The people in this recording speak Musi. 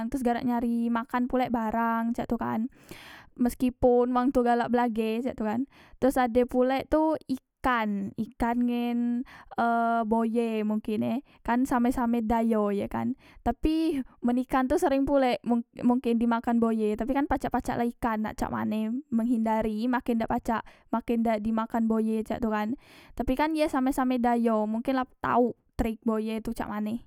terus garek nyari makan pulek barang cak tu kan meskipun wang tu galak belage cak tu kan teros ade pulek tu ikan ikan ngen e buaye mungkin e karne same same dayo ye kan tapi men ikan tu sereng pulek mungkin di makan buaye tapi kan pacak pacak la ikan nak cak mane menghindari makin dak pacak makin dak dimakan buaye cak tu kan tapi kan ye same same di ayo mungkin la tauk trik buaye tu cak mane